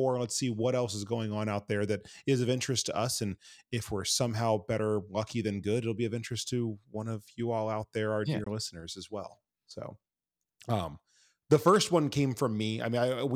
Let's see what else is going on out there that is of interest to us, and if we're somehow better lucky than good, it'll be of interest to one of you all out there, our yeah. dear listeners as well. So, um, the first one came from me. I mean, I, we